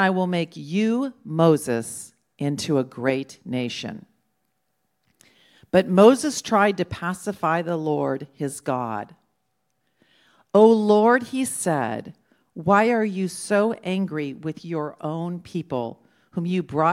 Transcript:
I will make you, Moses, into a great nation. But Moses tried to pacify the Lord his God. O Lord, he said, why are you so angry with your own people, whom you brought